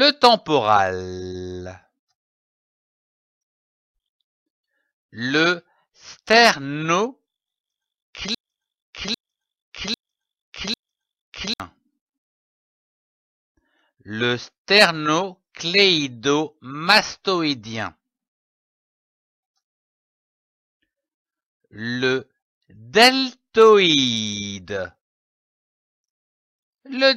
temporal, le sternocleidomastoïdien, le sternocleidomastoïdien. mastoïdien le deltoïde. Le